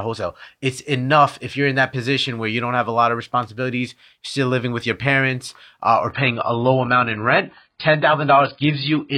wholesale. It's enough if you're in that position where you don't have a lot of responsibilities, you're still living with your parents uh, or paying a low amount in rent. $10,000 gives you